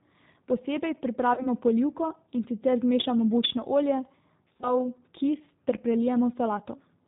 Posebej pripravimo polivko, in sicer zmešamo bučno olje, sol, kis, ter prelijemo solato.